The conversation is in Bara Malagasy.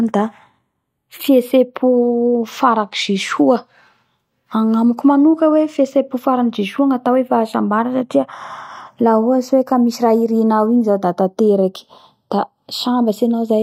da fihetsepo faraky ze soa agnamiko manoka hoy fihetsepo farny ze soa gnatao fahasambara satria la ohatsy hoe ka misy raha iranao igny zao da tateraky da sambatsy anao zay